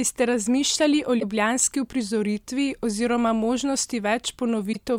ste razmišljali o ljubljanski uprizoritvi oziroma možnosti več ponovitev